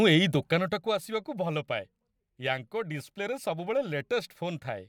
ଏଇ ଦୋକାନଟାକୁ ଆସିବାକୁ ଭଲ ପାଏ। ୟାଙ୍କ ଡିସ୍‌ପ୍ଲେରେ ସବୁବେଳେ ଲେଟେଷ୍ଟ ଫୋନ୍ ଥାଏ ।